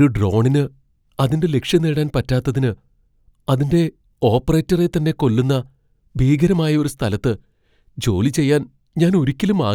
ഡ്രോണിന് അതിന്റെ ലക്ഷ്യംനേടാൻ പറ്റാത്തതിന് അതിന്റെ ഓപ്പറേറ്ററെ തന്നെ കൊല്ലുന്ന ഭീകരമായ ഒരു സ്ഥലത്ത് ജോലി ചെയ്യാൻ ഞാൻ ഒരിക്കലും